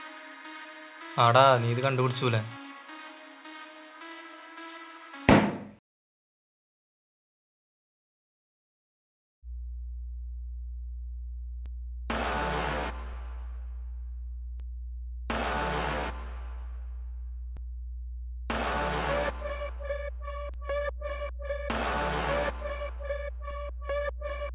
ആടാ നീ ഇത് കണ്ടുപിടിച്ചൂലേ